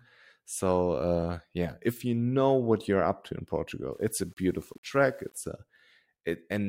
So uh, yeah, if you know what you're up to in Portugal, it's a beautiful track. It's a it, and